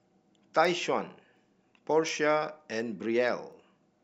Tyquan Portia and Brielle